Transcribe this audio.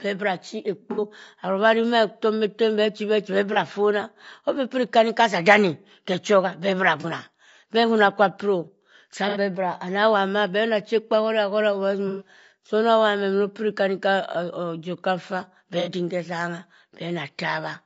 sabeh abra chi ekpo arirari metomma beh chi beh chi maa afona. Opipiri nkaningka asadani khe echoha beh bra ahuna. beh huna akwa piri o. Sabeh bra ana wobha maa beh nachekpo besima sa eneh wobha meh onopiri nkaningka job khaffa beh dim khesangha beh nah tabha.